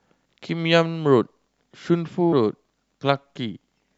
Kim Yam Road Shunfu Road Clarke